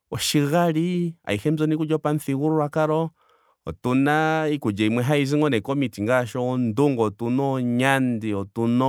Oshigali. ayihe mbyono iikulya yopamuthigululwakalo. Otuna iikulya yimwe hayizi komiti ngaashi oondunga. otuna oonyandi. otuna